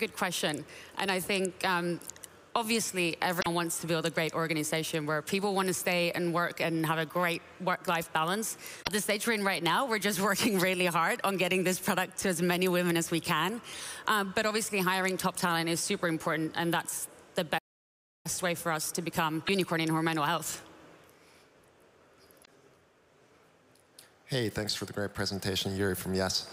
good question, and I think um, obviously everyone wants to build a great organization where people want to stay and work and have a great work-life balance. At the stage we're in right now, we're just working really hard on getting this product to as many women as we can. Um, but obviously hiring top talent is super important and that's the best way for us to become unicorn in hormonal health. Hey, thanks for the great presentation, Jyri from Yes.